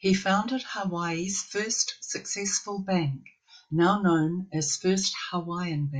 He founded Hawaii's first successful bank, now known as First Hawaiian